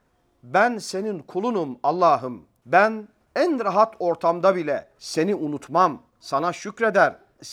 ben senin kulunum Allah'ım, ben en rahat ortamda bile seni unutmam, sana şükreder,